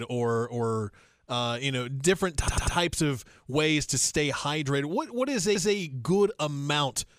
or or uh, you know different types of ways to stay hydrated. What what is a good amount